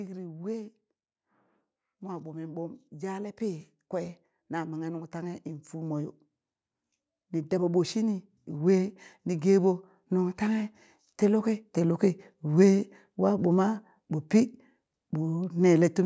yikri wee mo ɓuminɓum jaale pee kwe na manghe nung tanghe in fumo yo ni dabaɓo shini we ni geɓo nung tanghe ti luki ti luki we wa ɓo ma ɓo pi ɓon nele tumi